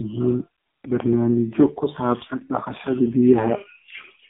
yihiin barnaamijyo ku saabsan dhaqashada biyaha.